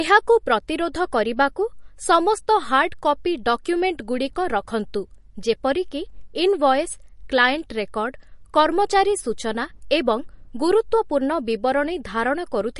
ଏହାକୁ ପ୍ରତିରୋଧ କରିବାକୁ, ସମସ୍ତ ହାର୍ଡ଼ କପି ଡକ୍ୟୁମେଣ୍ଟଗୁଡ଼ିକ ରଖନ୍ତୁ, ଯେପରିକି ଇନଭଏସ୍, କ୍ଲାଏଣ୍ଟ ରେକର୍ଡ଼, କର୍ମଚାରୀ ସୂଚନା ଏବଂ ଗୁରୁତ୍ୱପୂର୍ଣ୍ଣ ବିବରଣୀ ଧାରଣ